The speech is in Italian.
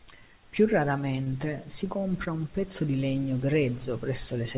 Più raramente si compra un pezzo di legno grezzo presso le